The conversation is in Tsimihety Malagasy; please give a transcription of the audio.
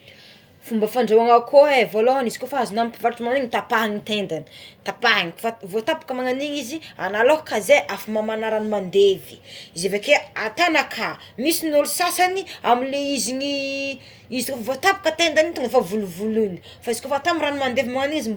Fomba fandrahona akoho é voalohany izy kôfa efa azona mpivarotra regny tapahana ny tendany tapahina fa voatapaka magnagno agnigny izy anloka zegny afa mamagna rano mandevy izy avake atana akà misy ny olo sasagny amigny le izigny izigny voatapaka ny tendagny tonga de efa volovoloigna, izy kôfa atao amy rano mandevy magnagn'igny izy